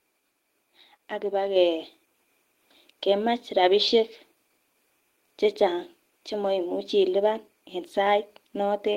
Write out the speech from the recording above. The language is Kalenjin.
ak kipakemach rabishek chechang chemoimuchi ilipan en sait notet